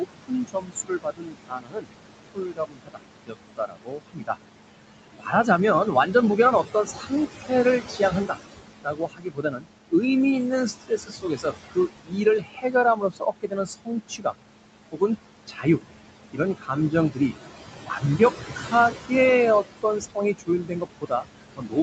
높은 점수를 받은 단어는 홀가분하다였다라고 합니다. 말하자면 완전 무결한 어떤 상태를 지향한다. 라고 하기보다는 의미 있는 스트레스 속에서 그 일을 해결함으로써 얻게 되는 성취감 혹은 자유 이런 감정들이 완벽하게 어떤 상황이 조율된 것보다 더 높은